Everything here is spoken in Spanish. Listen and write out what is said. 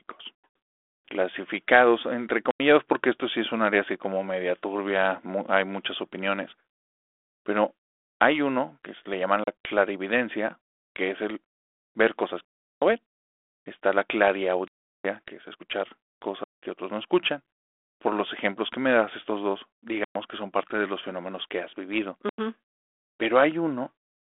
clasificados, entre comillas, porque esto sí es un área así como media turbia, hay muchas opiniones. Pero hay uno que le llaman la clarividencia, que es el ver cosas que no ven. Está la clariaudiencia, que es escuchar cosas que otros no escuchan. Por los ejemplos que me das, estos dos, digamos que son parte de los fenómenos que has vivido. Pero hay uno